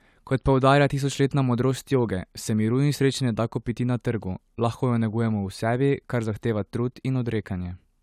Kot poudarja tisočletna modrost joge, se miru in sreče ne da kupiti na trgu, lahko ju negujemo v sebi, kar zahteva trud in odrekanje.